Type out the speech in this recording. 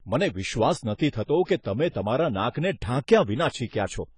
મને વિશ્વાસ નથી થતો કે તમે તમારા નાકને ઢાંક્યા વિના છીંક્યા છો.